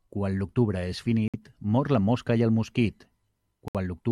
Quan l'octubre és finit, mor la mosca i el mosquit Quan